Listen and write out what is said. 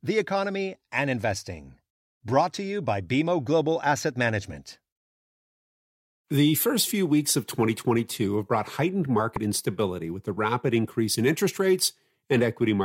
the economy, and investing. Brought to you by BMO Global Asset Management. The first few weeks of 2022 have brought heightened market instability with the rapid increase in interest rates and equity